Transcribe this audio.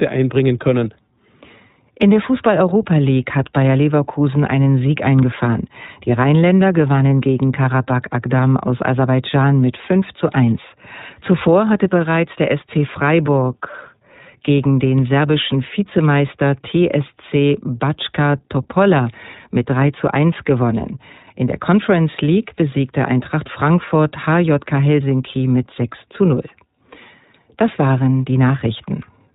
einbringen können. In der Fußball-Europa League hat Bayer Leverkusen einen Sieg eingefahren. Die Rheinländer gewannen gegen Karabakh Agdam aus Aserbaidschan mit 5 zu 1. Zuvor hatte bereits der SC Freiburg gegen den serbischen Vizemeister TSC Bačka Topola mit 3 zu 1 gewonnen. In der Conference League besiegte Eintracht Frankfurt HJK Helsinki mit 6 zu 0. Das waren die Nachrichten.